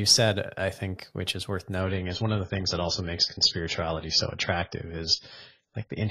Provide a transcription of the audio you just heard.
said, I think, which is worth noting, is one of the things that also makes conspirituality so attractive is like the